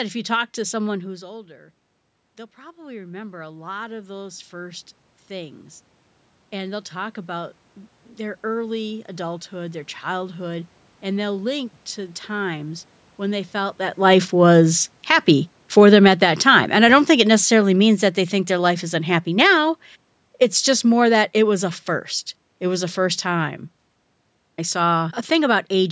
if you talk to someone who's older, they'll probably remember a lot of those first things. And they'll talk about their early adulthood, their childhood, and they'll link to times when they felt that life was happy for them at that time. And I don't think it necessarily means that they think their life is unhappy now. It's just more that it was a first. It was a first time. I saw a thing about